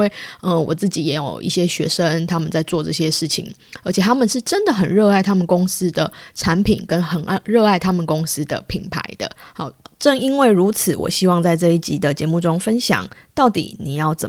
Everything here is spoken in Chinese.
为嗯，我自己也有一些学生他们在做这些事情，而且他们是真的很热爱他们公司的产品，跟很爱热爱他们公司的品牌的。好，正因为如此，我希望在这一集的节目中分享，到底你要怎